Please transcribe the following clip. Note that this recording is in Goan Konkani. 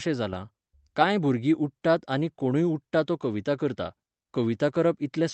कशें जालां. कांय भुरगीं उठ्ठात आनी कोणूय उठ्ठा तो कविता करता. कविता करप इतलें